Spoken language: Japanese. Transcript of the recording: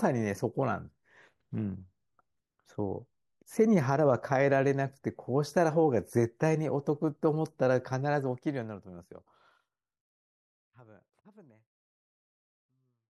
さにね、そこなんうん、そう。背に腹は変えられなくて、こうしたら方が絶対にお得って思ったら必ず起きるようになると思いますよ。多分、多分ね。うん、うん、